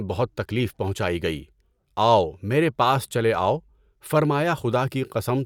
بہت تکلیف پہنچائی گئی، آؤ میرے پاس چلےآؤ، فرمایا خدا کی قسم